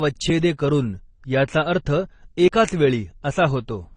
एकसमयावच्छेदेकरुन याचा अर्थ एकाचवेळी असा होता.